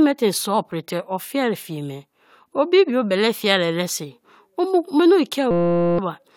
me te isoa pri te. o fiea fie me o bii bio beler fia eresi mini okia ba